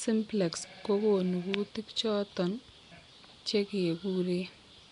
simplex kogonu kutik choton chekekuren